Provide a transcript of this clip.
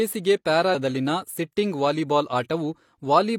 ಬೇಸಿಗೆ ಪ್ಯಾರಾಲಿಂಪಿಕ್ ಕ್ರೀಡಾಕೂಟದಲ್ಲಿನ sitting volleyball ಆಟವು